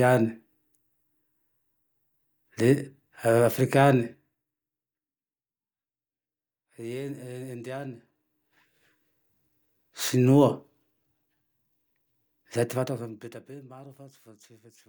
italiany, de afrikany, e-e-indiany, sinoa, zay ty fantako, fa be de be, maro fa tsy voa- tsy voa- tsy